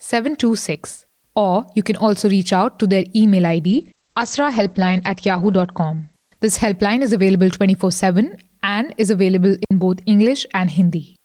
seven two six, or you can also reach out to their email id asrahelpline at yahoo.com. This helpline is available 24 7 and is available in both English and Hindi.